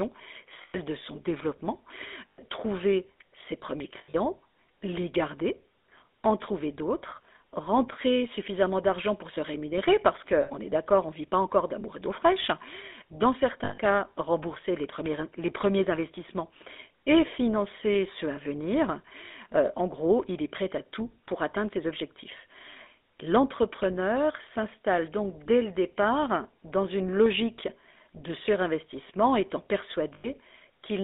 celle de son développement, trouver ses premiers clients, les garder, en trouver d'autres, rentrer suffisamment d'argent pour se rémunérer, parce qu'on est d'accord, on ne vit pas encore d'amour et d'eau fraîche, dans certains cas, rembourser les premiers investissements et financer ce à venir. Euh, en gros, il est prêt à tout pour atteindre ses objectifs. L'entrepreneur s'installe donc dès le départ dans une logique de surinvestissement, étant persuadé qu'il